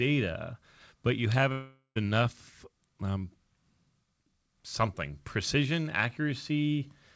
data, but you haven't enough um, something precision, accuracy,